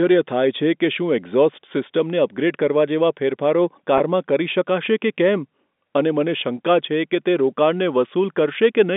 થાય છે કે શું એક્ઝોસ્ટ સિસ્ટમને અપગ્રેડ કરવા જેવા ફેરફારો કારમાં કરી શકાશે કે કેમ અને મને શંકા છે કે તે રોકાણને વસૂલ કરશે કે નહીં.